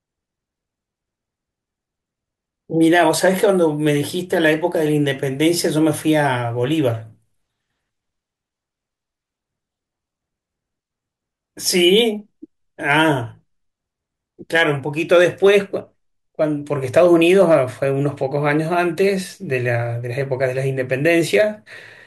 Mirá, vos sabés que cuando me dijiste la época de la independencia, yo me fui a Bolívar. Sí. Ah, claro, un poquito después, cu- cuan- porque Estados Unidos ah, fue unos pocos años antes de la, de las épocas de las independencias.